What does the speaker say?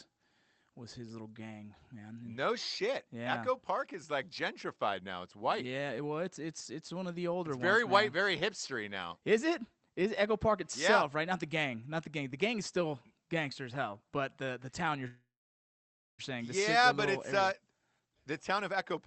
was his little gang, man. no shit. Yeah. Echo Park is like gentrified now. It's white. Yeah. Well, it's it's it's one of the older it's Very white, very hipstery now. Is it? Is Echo Park itself, yeah. right? Not the gang. Not the gang. The gang is still gangsters hell, but the the town you're saying. The yeah, but it's uh, the town of Echo